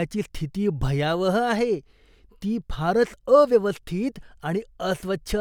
स्थिती भयावह आहे, ती फारच अव्यवस्थित आणि अस्वच्छ